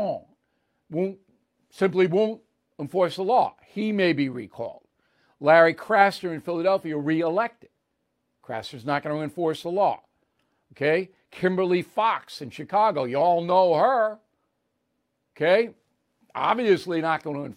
won't, simply won't enforce the law. He may be recalled. Larry Krasner in Philadelphia reelected. Krasner's not going to enforce the law. Okay? Kimberly Foxx in Chicago, you all know her. Okay? Obviously not going to